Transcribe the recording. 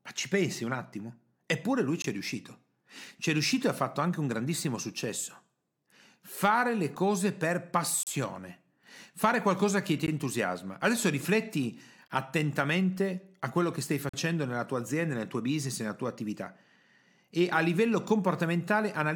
Ma ci pensi un attimo? Eppure lui ci è riuscito. Ci è riuscito e ha fatto anche un grandissimo successo. Fare le cose per passione. Fare qualcosa che ti entusiasma. Adesso rifletti attentamente a quello che stai facendo nella tua azienda, nel tuo business, nella tua attività. E a livello comportamentale